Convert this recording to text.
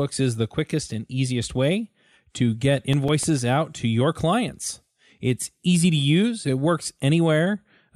is the quickest and easiest way to get invoices out to your clients. It's easy to use, it works anywhere,